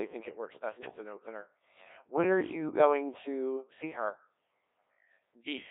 think it works best yeah. as an opener. When are you going to see her? DC.